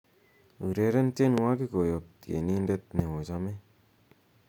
ureren tienwogik koyop tienindet neochome